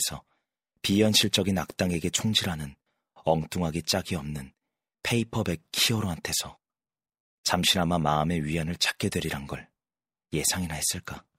비현실적인 악당에게 총질하는 엉뚱하게 짝이 없는 페이퍼백 히어로한테서 잠시나마 마음의 위안을 찾게 되리란 걸 예상이나 했을까?